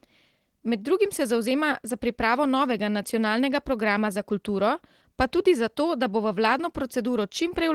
Med drugim se zavzema za pripravo novega Nacionalnega programa za kulturo, pa tudi zato, da bo v vladno proceduro čim prej